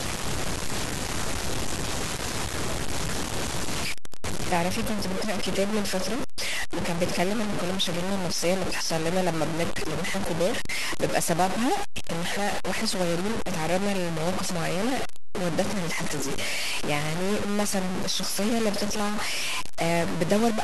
تعرفي كنت بقرا كتاب من فتره وكان بيتكلم ان كل مشاكلنا النفسيه اللي بتحصل لنا لما بنك... لو احنا كبار بيبقى سببها ان احنا واحنا صغيرين اتعرضنا لمواقف معينه ودتنا للحته دي يعني مثلا الشخصيه اللي بتطلع آه، بتدور بقى